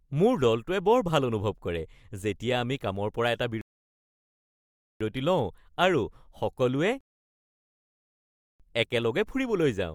মোৰ দলটোৱে বৰ ভাল অনুভৱ কৰে যেতিয়া আমি কামৰ পৰা এটা বিৰতি লওঁ আৰু সকলোৱে একেলগে ফুৰিবলৈ যাওঁ